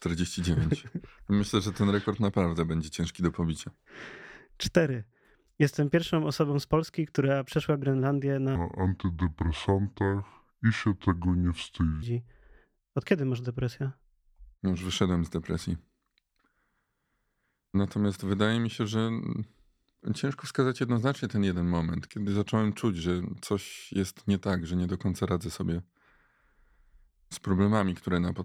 49. Myślę, że ten rekord naprawdę będzie ciężki do pobicia. 4. Jestem pierwszą osobą z Polski, która przeszła Grenlandię na antydepresantach i się tego nie wstydzi. Od kiedy masz depresję? Już wyszedłem z depresji. Natomiast wydaje mi się, że ciężko wskazać jednoznacznie ten jeden moment, kiedy zacząłem czuć, że coś jest nie tak, że nie do końca radzę sobie z problemami, które